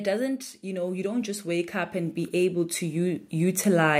doesn't you know you don't just wake up and be able to u- utilize